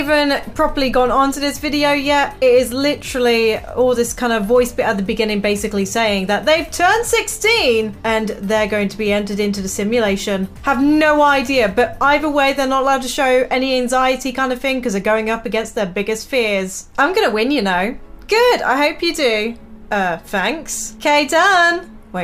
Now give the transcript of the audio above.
even properly gone on to this video yet. It is literally all this kind of voice bit at the beginning basically saying that they've turned 16 and they're going to be entered into the simulation. Have no idea, but either way, they're not allowed to show any anxiety kind of thing because they're going up against their biggest fears. I'm gonna win, you know. Good, I hope you do. Uh, thanks. Okay, done. Wait,